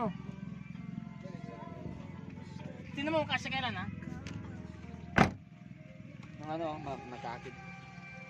Tingnan mo kung kasya kailan ha. Ang ano, magkakit.